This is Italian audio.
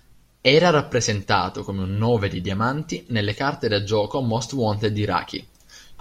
Era rappresentato come un nove di diamanti nelle Carte da gioco Most-wanted iraqi.